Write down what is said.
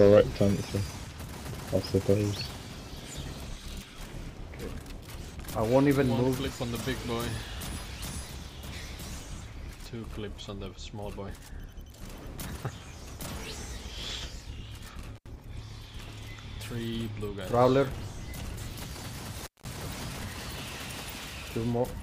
Correct answer, I suppose. Okay. I won't even One move. clip on the big boy. Two clips on the small boy. Three blue guys. Prowler. Two more.